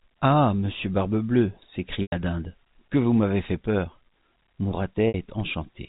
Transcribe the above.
Ah ! monsieur Barbe Bleue, s'écrie la Dinde, que vous m'avez fait peur ! Mouratet est enchanté.